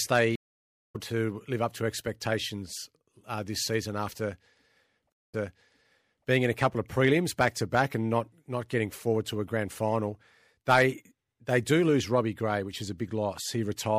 they to live up to expectations uh, this season after being in a couple of prelims back to back and not not getting forward to a grand final. They they do lose Robbie Gray, which is a big loss. He retires.